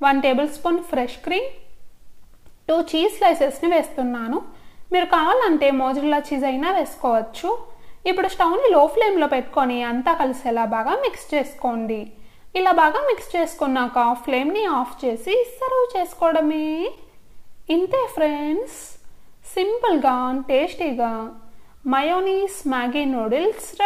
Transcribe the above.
one tablespoon fresh cream two cheese స్లైసెస్ని వేస్తున్నాను మీరు కావాలంటే మోజుల్లా చీజ్ అయినా వేసుకోవచ్చు ఇప్పుడు స్టవ్ని లో ఫ్లేమ్లో పెట్టుకొని అంతా కలిసేలా బాగా మిక్స్ చేసుకోండి ఇలా బాగా మిక్స్ చేసుకున్నాక ఫ్లేమ్ని ఆఫ్ చేసి సర్వ్ చేసుకోవడమే ఇంతే ఫ్రెండ్స్ సింపుల్గా టేస్టీగా మయోనీస్ మ్యాగీ నూడిల్స్